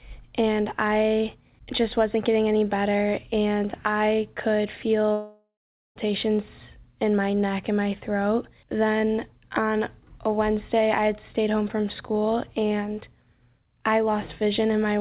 and I just wasn't getting any better, and I could feel palpitations in my neck and my throat. Then on a Wednesday, I had stayed home from school, and I lost vision in my